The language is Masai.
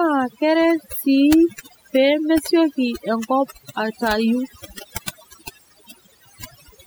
Naa keret sii pee mesioki enkop atayu.